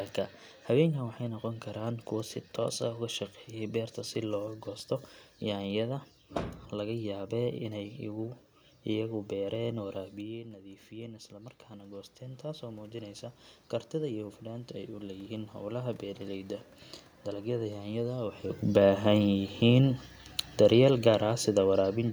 deegaanka. Haweenkan waxay noqon karaan kuwo si toos ah uga shaqeeyay beerta laga soo goostay yaanyada, laga yaabee inay iyagu beereen, waraabiyeen, nadiifiyeen islamarkaana goosteen taasoo muujinaysa kartida iyo hufnaanta ay u leeyihiin howlaha beeraleyda. Dalagyada yaanyada waxay u baahan yihiin daryeel gaar ah sida waraabin